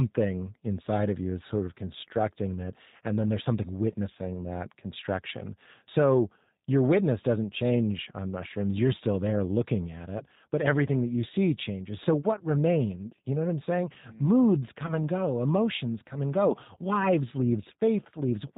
something inside of you is sort of constructing that. And then there's something witnessing that construction. So, your witness doesn't change on mushrooms. You're still there looking at it, but everything that you see changes. So, what remained? You know what I'm saying? Mm-hmm. Moods come and go, emotions come and go, wives leaves, faith leaves.